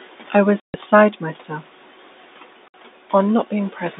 I was beside myself on not being present.